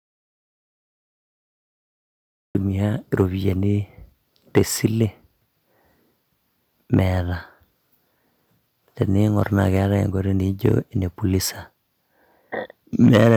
aitumia iropiyiani tesile meeta tening'orr naa keetae enkoitoi naijo ene pulisa meeta